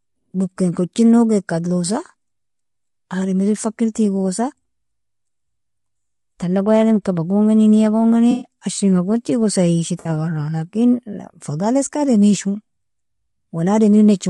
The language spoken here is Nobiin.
duken kochil no'geaka adlosa, ademrin fakkil tigosa, tala gon adem kaba'gongeni nia'gongeni ashringa'gon tigosa ishii agara, lakin fadala eska adem ishmu, wala ademri